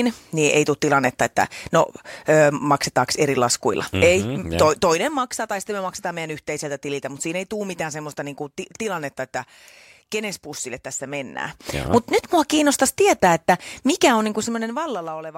niin ei tule tilannetta, että no ö, maksetaanko eri laskuilla. Mm-hmm, ei, to, toinen maksaa tai sitten me maksetaan meidän yhteiseltä tililtä, mutta siinä ei tule mitään semmoista niinku t- tilannetta, että kenes pussille tässä mennään. Mutta nyt mua kiinnostaisi tietää, että mikä on niinku semmoinen vallalla oleva